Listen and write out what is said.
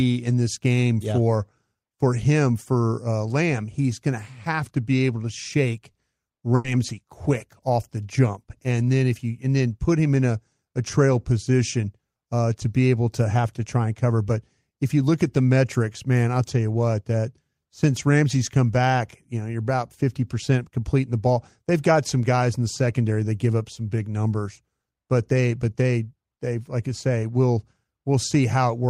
in this game yeah. for for him for uh, Lamb. He's going to have to be able to shake Ramsey quick off the jump, and then if you and then put him in a, a trail position uh, to be able to have to try and cover. But if you look at the metrics, man, I'll tell you what that since Ramsey's come back, you know you're about fifty percent completing the ball. They've got some guys in the secondary that give up some big numbers, but they but they they've like I say we will we'll see how it